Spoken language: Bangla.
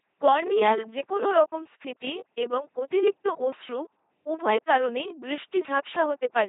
কর্নিয়ার যেকোনও রকম স্ফীতি এবং অতিরিক্ত অশ্রু উভয় কারণেই দৃষ্টি ঝাপসা হতে পারে।